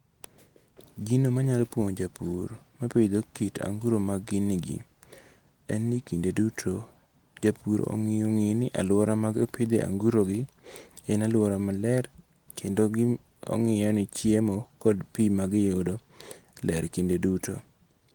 Gino manyalo puonjo japur mapitho kit anguro mag gini gie, en ni kinde duto japur ongi'ni aluora mag pithoe angu'rogi en aluora maler kendo ongiyoni chiemo kod pi magiyudo ler kinde duto,